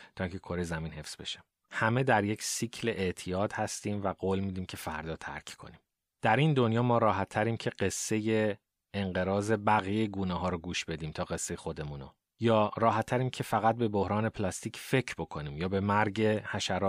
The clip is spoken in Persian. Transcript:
تا اینکه کره زمین حفظ بشه همه در یک سیکل اعتیاد هستیم و قول میدیم که فردا ترک کنیم در این دنیا ما راحت تریم که قصه انقراض بقیه گونه ها رو گوش بدیم تا قصه خودمونو یا راحت تریم که فقط به بحران پلاستیک فکر بکنیم یا به مرگ حشرات